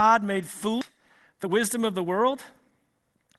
God made foolish the wisdom of the world?